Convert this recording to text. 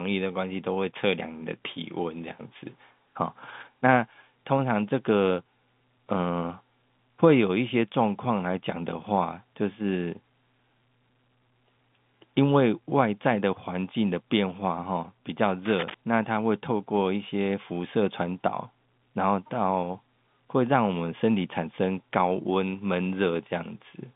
疫的关系，都会测量你的体温这样子。好，那通常这个嗯。会有一些状况来讲的话，就是因为外在的环境的变化，哈，比较热，那它会透过一些辐射传导，然后到会让我们身体产生高温闷热这样子。